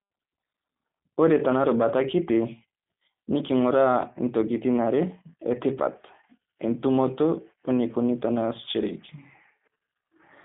Ore tena rubata kiti, neking'uraa ntokiting'are etipat, entumoto, weneikoni teneasishoreki.